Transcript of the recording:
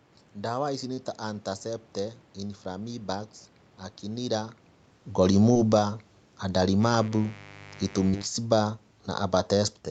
Ndawa ici nĩta etanercept, infliximab, anakinra, golimumab, adalimumab, rituximab, na abatacept.